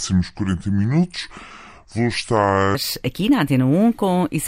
próximos 40 minutos vou estar aqui na Antena 1 com